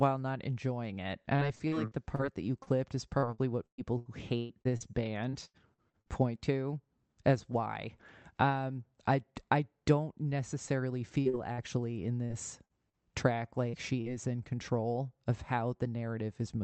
while not enjoying it. And I feel like mm. the part that you clipped is probably what people who hate this band point to as why. Um, I I don't necessarily feel actually in this track like she is in control of how the narrative is